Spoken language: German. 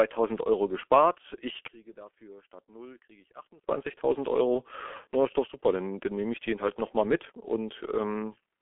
2000 Euro gespart. Ich kriege dafür statt 0 kriege ich 28.000 Euro. Na, ist doch super, dann, dann nehme ich den halt nochmal mit und ähm,